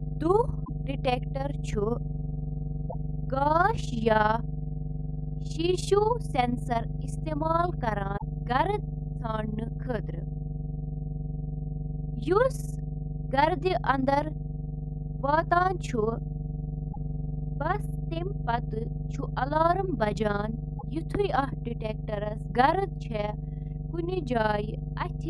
چھِ